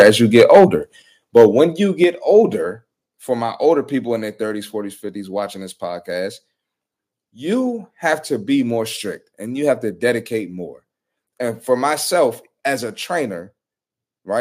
as you get older. But when you get older, for my older people in their 30s, 40s, 50s watching this podcast, you have to be more strict and you have to dedicate more. And for myself as a trainer, right?